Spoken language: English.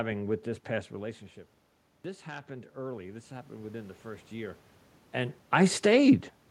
having with this past relationship. This happened early. This happened within the first year. And I stayed.